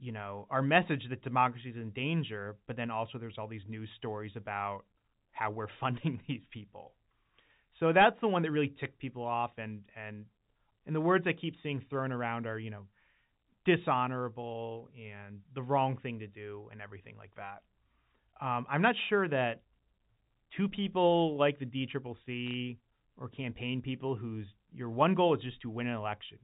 you know our message that democracy is in danger, but then also there's all these news stories about how we're funding these people. So that's the one that really ticked people off, and and and the words I keep seeing thrown around are you know dishonorable and the wrong thing to do and everything like that. Um, I'm not sure that two people like the DCCC or campaign people whose your one goal is just to win an election.